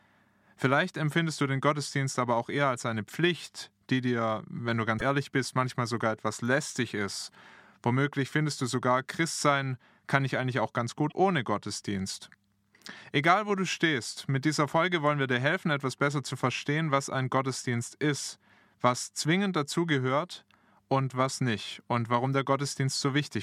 Vielleicht empfindest du den Gottesdienst aber auch eher als eine Pflicht, die dir, wenn du ganz ehrlich bist, manchmal sogar etwas lästig ist. Womöglich findest du sogar, Christsein kann ich eigentlich auch ganz gut ohne Gottesdienst. Egal wo du stehst, mit dieser Folge wollen wir dir helfen, etwas besser zu verstehen, was ein Gottesdienst ist, was zwingend dazugehört und was nicht und warum der Gottesdienst so wichtig